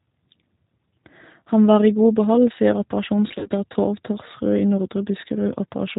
Han var i god behold, sier operasjonsleder Thov Thorsrud i Nordre Buskerud